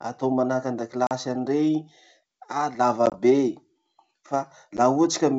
atao manahaky andakilasy any rey, ah! Lava be. Fa laha ohatsy ka